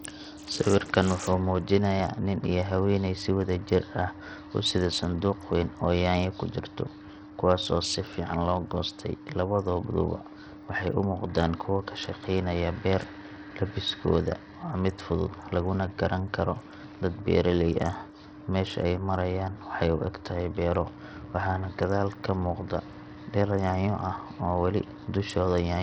Sawirkan wuxuu muujinayaa nin iyo haweeney si wadajir ah u sida sanduuq weyn oo yaanyo ku jirto, kuwaas oo si fiican loo goostay. Labadooduba waxay u muuqdaan kuwo ka shaqeynaya beer – labiskooda waa mid fudud, laguna garan karo dad beeraley ah. Meesha ay marayaan waxay u egtahay beero, waxaana gadaal ka muuqda dhir yaanyo ah oo wali dushooda